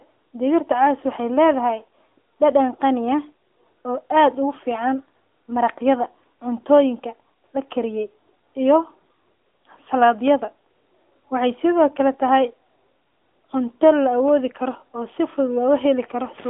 digirta caaska waxay ledadhy dadaan qanii aah oo aad ugaficaan maraq yadha cuntoyiinka lakariyo iyo salaad yadh. Waxa sidho kale tahay cunta la awodhi karo oo si fudhuut loo helui karo